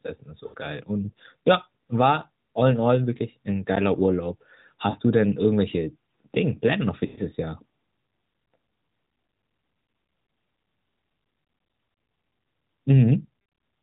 Essen ist so geil. Und ja, war all in all wirklich ein geiler Urlaub. Hast du denn irgendwelche Ding, Pläne noch für dieses Jahr? Mhm.